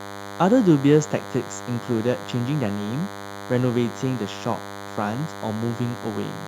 other dubious tactics included changing their name renovating the shopfront or moving away